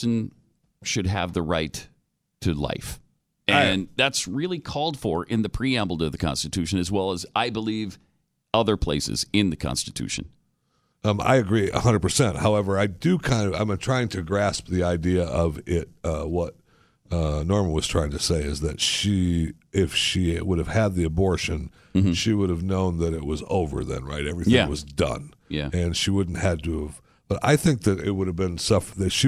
person should have the right to life. And that's really called for in the preamble to the Constitution, as well as, I believe, other places in the Constitution. Um, I agree 100%. However, I do kind of, I'm trying to grasp the idea of it, uh, what uh, Norma was trying to say is that she, if she would have had the abortion, mm-hmm. she would have known that it was over then, right? Everything yeah. was done. Yeah. And she wouldn't had to have. But I think that it would have been suffer that she